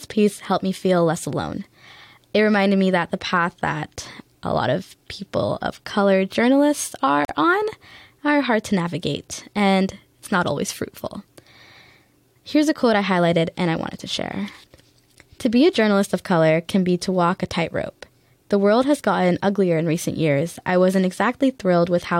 piece helped me feel less alone it reminded me that the path that a lot of people of color journalists are on are hard to navigate and it's not always fruitful. Here's a quote I highlighted and I wanted to share. To be a journalist of color can be to walk a tightrope. The world has gotten uglier in recent years. I wasn't exactly thrilled with how